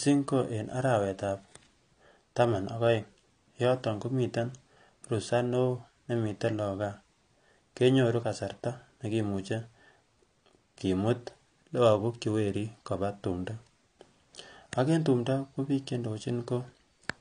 Missing ko en arawek ab taman ak oeng yoton komiten rusaa neo nemiten lok gaa kenyoruu kasartab nekimuche kimut lokok che werik koba tupto. AK en tupto ko bik cheindoji ko